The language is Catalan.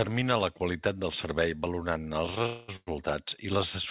Determina la qualitat del servei valorant-ne els resultats i